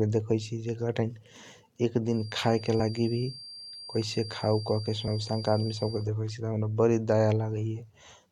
के देखाईसी जकरा थाई एकदिन खाया के लागि वी कैसे खाऊ कहके सोचैया आउंसका आदमी सब के देखाईसी त । हाम्रा बारी दया लागैया